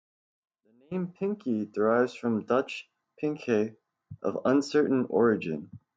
The name pinkie derives from Dutch pinkje, of uncertain origin.